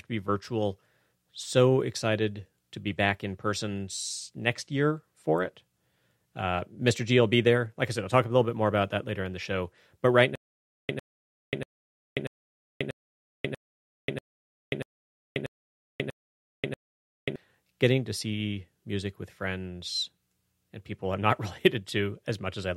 to be virtual. So excited to be back in person next year for it. Uh, Mr. G will be there. Like I said, I'll talk a little bit more about that later in the show. But right now, getting to see music with friends and people I'm not related to as much as I